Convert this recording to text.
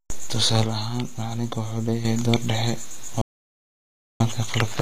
Tusaalahan, macalinku wuxuu leeyahay door dhexe oo isticmaalka qalabka.